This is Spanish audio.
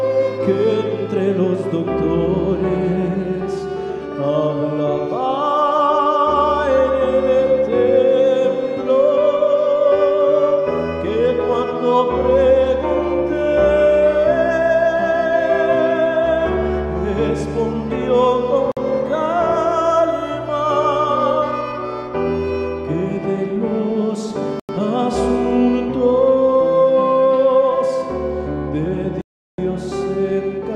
que entre los doctores Oh.